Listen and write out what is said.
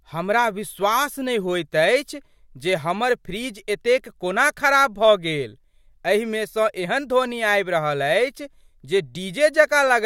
हमरा विश्वास नहि होइत अछि जे हमर फ्रिज एतेक कोना ख़राब भऽ गेल, एहिमेसँ एहन ध्वनि आबि रहल अछि जे डीजे जकाँ